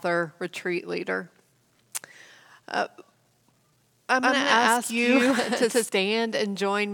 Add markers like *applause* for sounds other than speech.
author, retreat leader. Uh, I'm going to ask you *laughs* to stand and join